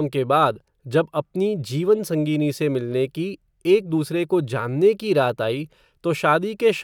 के बाद, जब अपनी जीवन संगिनी से मिलने की, एक दूसरे को जानने की रात आई, तो शादी के